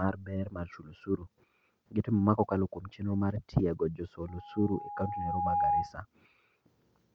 mar ber mar chulo osuru. Gitimo ma kokalo kuom chenro mar tiego jo solosuru e kaunti noero ma Garisa.